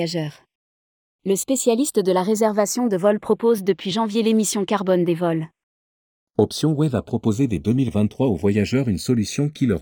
voyageurs. Le spécialiste de la réservation de vol propose depuis janvier l'émission carbone des vols. Option Web a proposé dès 2023 aux voyageurs une solution qui leur